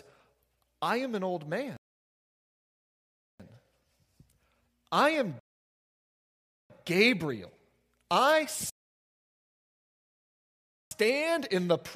I am an old man. I am Gabriel. I stand in the